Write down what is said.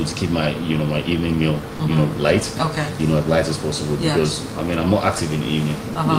to keep my you know my evening meal mm-hmm. you know mm-hmm. light. Okay. You know, as light as possible because I mean I'm more active in the evening. Uh-huh.